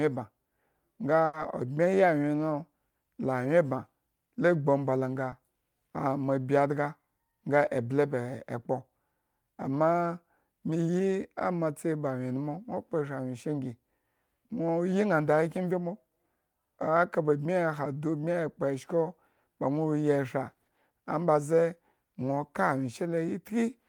anwyen gna, nga obmyeyi anwyenlo la anwyen bma, la gbu omba lo nga a mo bi adga nga ebla ba ekpo, ammaa me yi amatseyi ba anwyenmo nwo kpo eshra anwyenshe ngi nwo yi ñaa ondakikyen mvye mbo. Eka ba bmi hadu ekpo shko ba nwo oyi eshra, ambaze nwo ka anwyeshe tki.